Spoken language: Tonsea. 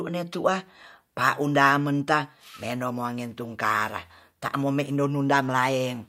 ne tua pau unda menta menomoangentung kara ta mumen nonundam laeng